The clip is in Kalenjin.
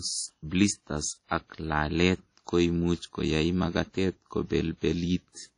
blisters ak lalet koimuch koyai makatet kobelbelit